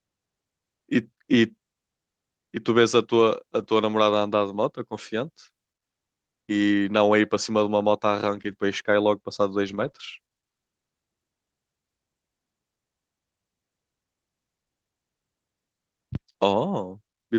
E, e, e tu vês a tua, a tua namorada a andar de moto, confiante, e não a ir para cima de uma moto à arranca e depois cai logo passado dois metros. Oh,